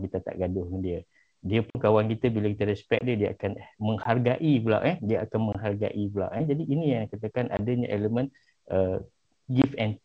kita tak gaduh dengan dia. Dia pun kawan kita bila kita respect dia, dia akan menghargai pula. Eh? Dia akan menghargai pula. Eh? Jadi ini yang katakan adanya elemen uh, give and